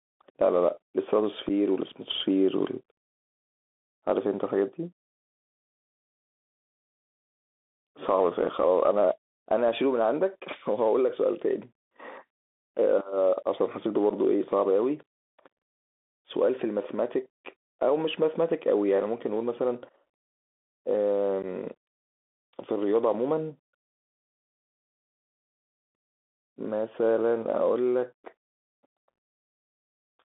لا لا لا الستراتوسفير والاسموسفير وال... عارف انت الحاجات دي صعب فيها خلاص انا انا هشيله من عندك وهقول لك سؤال تاني آه، عشان حسيته برضو ايه صعب قوي سؤال في الماثماتيك او مش ماثماتيك قوي يعني ممكن نقول مثلا آم، في الرياضة عموما مثلا اقول لك